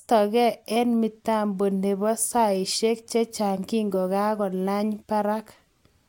Kistagen en mitambo nepo saishek chechaag kikokalach paraak